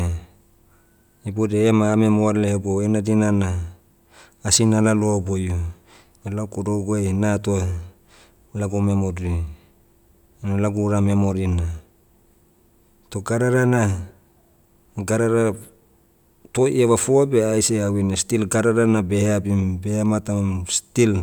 Ibodia ema ame moale hebou eina dina na, asi nalaloa boio. Na lau kudouguai natoa, lagu memory. Unu lagu ura memory na. Toh gadara na, gadara, toi ieva foa beh aise ah winia still gadara na behe abim behe matam still,